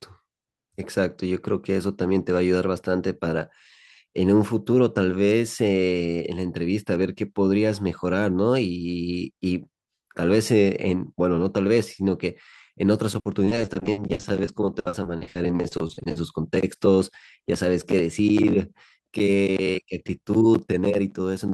exacto. Yo creo que eso también te va a ayudar bastante para en un futuro, tal vez eh, en la entrevista, ver qué podrías mejorar, ¿no? Y, y tal vez eh, en, bueno, no tal vez, sino que en otras oportunidades también ya sabes cómo te vas a manejar en esos, en esos contextos, ya sabes qué decir, qué, qué actitud tener y todo eso.